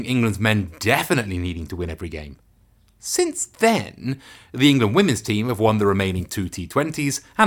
England's men definitely needing to win every game. Since then, the England women's team have won the remaining two T20s and